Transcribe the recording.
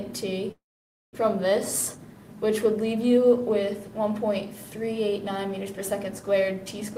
t from this which would leave you with 1.389 meters per second squared t